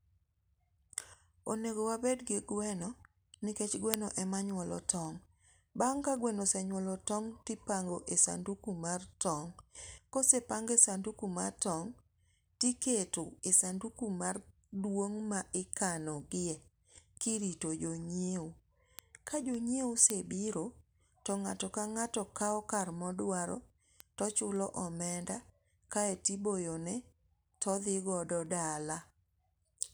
Onego wabed gi gweno nikech gweno ema nyuolo tong', bang' ka gweno osenyuolo tong' to ipango e sanduku mar tong', kose pange e sanduku mar tong' tikete e sanduku maduong' ma ikanogie kirito jonyiewo, ka jonyiewo osebiro to ng'ato ka ng'ato kawo kar moduaro to ochulo omenda kaeto iboyone todhigodo dala.